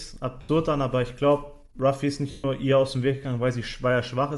absurd an, aber ich glaube, Ruffy ist nicht nur ihr aus dem Weg gegangen, weil sie sch- weil er schwach ist,